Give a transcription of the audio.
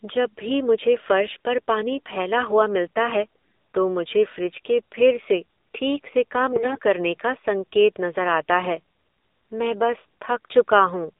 जब भी मुझे फर्श पर पानी फैला हुआ मिलता है, तो मुझे फ्रिज के फिर से ठीक से काम न करने का संकेत नज़र आता है। मैं बस थक चुका हूँ।